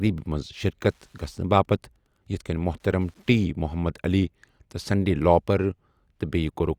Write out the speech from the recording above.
تقریٖبہِ منٛز شِرکَت گھسنہٕ باپتھ یِتھ کٔنۍ محترم ٹی محمد علی تہٕ سنڈی لاپر، تہٕ بیٚیہِ کوٚرُکھ